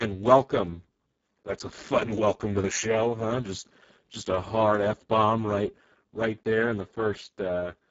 And welcome. That's a fun welcome to the show, huh? Just just a hard F bomb right right there in the first uh,